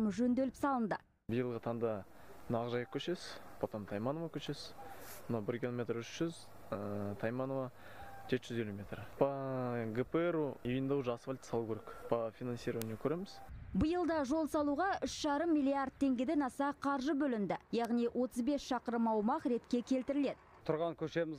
жөнделіп салынды биылғы таңда ақжайық көшесі потом тайманова көшесі мынау бір километр үш жүз э, тайманова жеті жүз елу метр по гпру июньда уже асфальт салу керек по финансированию көреміз биыл да жол салуға үш жарым миллиард теңгеден аса қаржы бөлінді яғни 35 шақырым аумақ ретке келтіріледі тұрған көшеміз